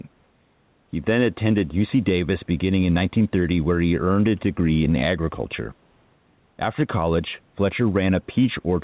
He then attended UC Davis beginning in 1930, where he earned a degree in agriculture. After college, Fletcher ran a peach orchard